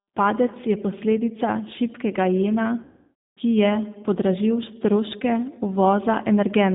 Padec je posledica šibkega jena, ki je podražil stroške uvoza energentov.